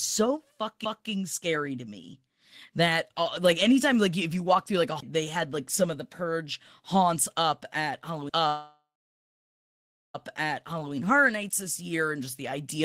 so fucking scary to me that uh, like anytime like if you walk through like a they had like some of the purge haunts up at Halloween Horror Nights this year and just the idea